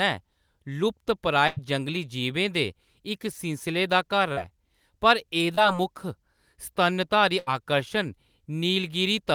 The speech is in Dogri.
लुप्तप्राय जंगली जीबें दे इक सिलसले दा घर ऐ, पर एह्‌‌‌दा मुक्ख स्तनधारी आकर्शन नीलगिरी